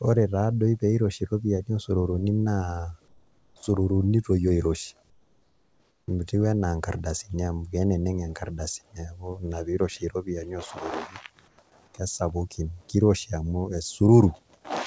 Ore taa doi pee iroshi iropiyiani oo sururuni naa sururuni toi oiroshi metiu enaa nkardasini amu keneneng' enkardasi neeku ina pee iroshi iropiyiani oo sururuni kesapukin, kiroshi amu esururu.